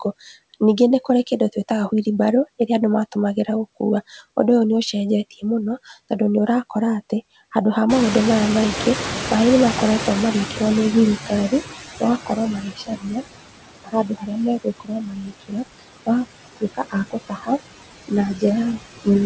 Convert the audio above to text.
ningĩ nĩkũrĩ kĩndũ twĩtaga huirimbarũ, ĩrĩa andũ atũmagĩra gũkua, ũndũ ũyũ nĩũcenjetie mũno, tondũ nĩũrakora atĩ, handũ ha maũndũ maya maingĩ, maĩ nĩmakoretwo magĩkĩrwo nĩ thirikari, magakorwo magĩcaria handũ harĩa megũkorwo magĩkĩra, magatwĩka a gũtaha, na njĩra